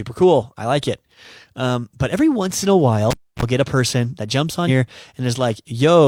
cool. I like it. Um, but every once in a while, get a person that jumps on here and is like, yo,